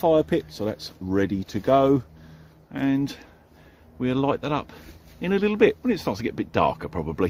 fire pit. So that's ready to go. And we'll light that up in a little bit when it starts to get a bit darker, probably.